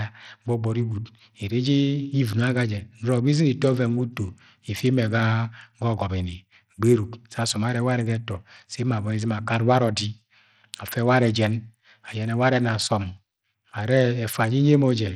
gbọgbọri guud iri iji iuino aga jẹ nuno bi izini ito ọvẹn nueẹ uto ifi tme ga ọgọbini gberuk sẹ asọm ulẹ are ularẹ ga ẹtọ emo abọm iziuu akat warẹ ọdi afẹ ularẹ jẹn ayẹnẹ ularẹ na asọm arẹ ẹfu yẹ inyi emo jẹ